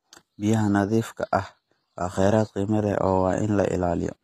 Biyaha nadiifka ah waa kheyraad qiimo leh oo waa in la ilaaliyo.